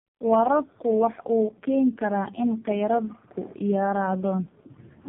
Waraabku waxa uu keeni karaa in kheyraadku yaraado.